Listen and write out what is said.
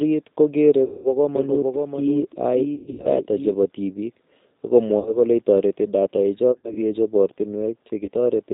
orit kokeree komonut EiE data chebo tibiik ,akomwoei kole toreti data ichoto kechob ortinwek chekitoretee